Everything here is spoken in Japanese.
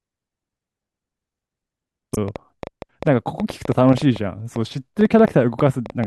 そう、なんかここ聞くと楽しいじゃん。そう、知ってるキャラクター動かす、なん